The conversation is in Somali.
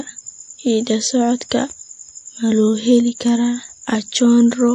hidda-socodka ma loo heli karaa